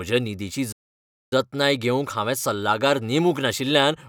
म्हज्या निधीची जतनाय घेवंक हांवें सल्लागार नेमूंक नाशिल्ल्यान